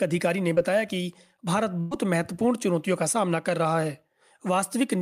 अधिकारी ने बताया कि भारत बहुत महत्वपूर्ण चुनौतियों का सामना कर रहा है वास्तविक